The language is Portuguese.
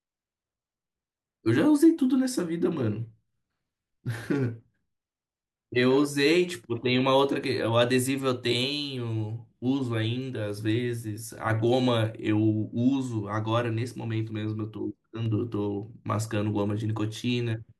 Eu já usei tudo nessa vida, mano. Eu usei, tipo, tem uma outra que o adesivo eu tenho, uso ainda às vezes. A goma eu uso agora nesse momento mesmo eu tô usando, eu tô mascando goma de nicotina.